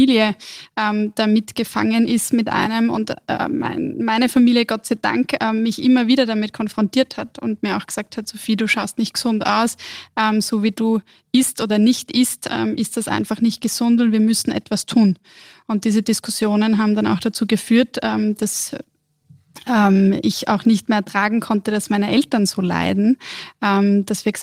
Familie ähm, damit gefangen ist mit einem und äh, mein, meine Familie, Gott Gott sei Dank ähm, mich immer wieder damit konfrontiert hat und mir auch gesagt hat, Sophie, du schaust nicht gesund aus, ähm, so wie du isst oder nicht isst, ähm, ist das einfach nicht gesund und wir müssen etwas tun. Und diese Diskussionen haben dann auch dazu geführt, dass ich auch nicht mehr ertragen konnte, dass meine Eltern so leiden, dass wir